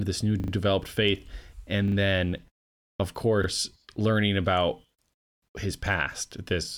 this new developed faith and then of course learning about his past this